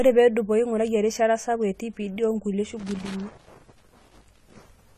Ore peedupoyu ing'urae erishata sapuk e TPD onkulie shugulini.